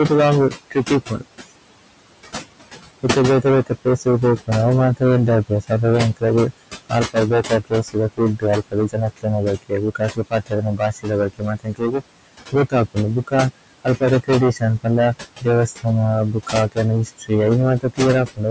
Long. ത്രിപി പുനു ഇഥേ ബേഥേ ബേഥേ പ്ലേസേകേ പോപുന ഔ। മാന്ത ഏന്ദ അബിഓസി അപഗേ ഉന്കേലേകേ അല്പ ബേഥേ പ്ലേസേകേ ഫുദ്ദു അല്പ ജനക് ലേന ബക്കേ ഭുകകേലേ। പാതേ ലേന ബാസേകേ ബക്കേ മാന്ത ഉന്കേലേകേ ഗോത। പുനു ഭുക അല്പ അദ ത്രദിതിഓന് പന്ദ। ദേവസ്തന ബുക ലേന ഹിസ്തോര്യ് ഐന മാന്ത തുജേര। പുനു